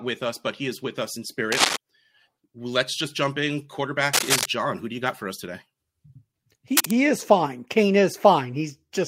with us, but he is with us in spirit. Let's just jump in. Quarterback is John. Who do you got for us today? He he is fine. Kane is fine. He's just